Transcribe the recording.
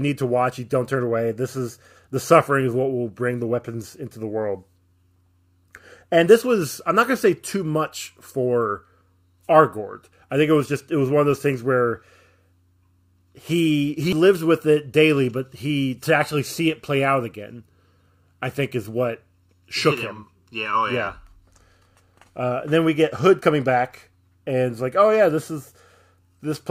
need to watch, you don't turn away. This is the suffering is what will bring the weapons into the world. And this was I'm not gonna say too much for our I think it was just it was one of those things where he he lives with it daily, but he to actually see it play out again, I think is what shook him. him. Yeah, oh yeah. yeah. Uh, then we get Hood coming back and it's like, oh yeah, this is this